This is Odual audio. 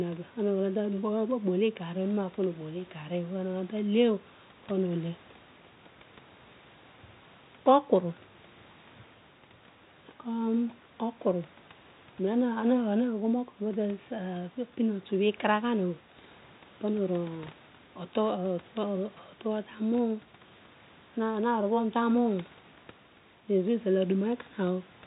obol ana gho ana ta leniol pana ole okuru tobin otuobho ikaraghan obho totobhari ta rounn, ana rubhoro tarouum ezọbho izal aduna